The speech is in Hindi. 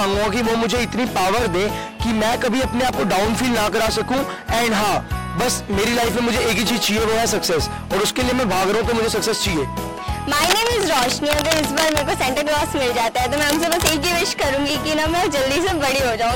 मांगूंगा कि वो मुझे इतनी पावर दे कि मैं कभी अपने आप को डाउन फील ना करा सकूं एंड हाँ बस मेरी लाइफ में मुझे एक ही चीज़ चाहिए वो है सक्सेस और उसके लिए मैं भाग रहा हूँ तो मुझे सक्सेस चाहिए माई नेम इज़ रोशनी अगर इस बार मेरे को सेंटा क्लॉस मिल जाता है तो मैं उनसे बस एक ही विश करूँगी कि ना मैं जल्दी से बड़ी हो जाऊँ